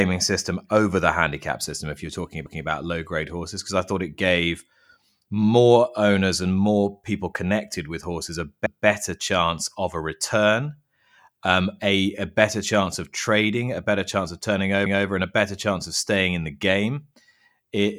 claiming system over the handicap system if you're talking about low grade horses because i thought it gave more owners and more people connected with horses a better chance of a return, um, a, a better chance of trading, a better chance of turning over, and a better chance of staying in the game. It,